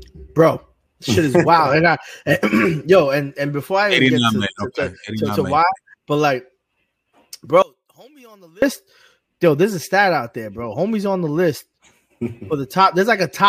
Bro, shit is wild. and I, and, yo, and, and before I get to, okay. to, to, to why, but like, bro, homie on the list, yo, there's a stat out there, bro. Homie's on the list for the top. There's like a top